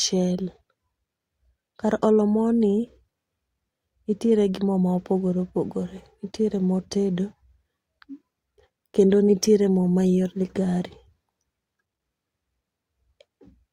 Shell. Kar olo moni nitiere gi mo mopogore opogore, nitiere mo tedo, kendo nitiere mo ma iole gari.